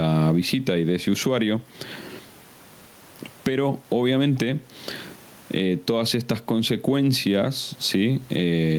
visita y de ese usuario. Pero obviamente eh, todas estas consecuencias ¿sí? Eh,